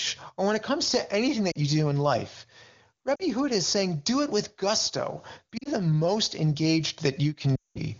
or when it comes to anything that you do in life, Rebbe Yehuda is saying, do it with gusto. Be the most engaged that you can be